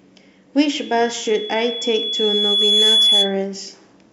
which bus should I take to Novena Terrace